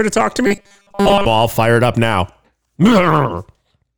to talk to me. Oh, I'm all fired up now.